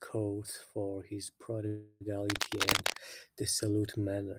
court for his prodigality and dissolute manners.